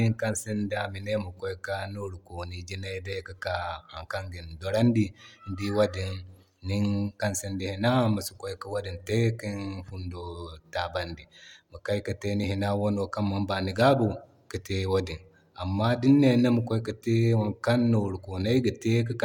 ni kan sinda mi ne ma kway ki nooru koney giney day ki ka har kan gin dorandi. Ni dii wadin nin kan sinda hina misi kway ki wadin te kin fundo taaban di. Mi Kay ki te ni hina wano kan man ba ni gaabo ki te wadin. Amma din ne Nima kway ki te wo din kan nooru koney ka te ka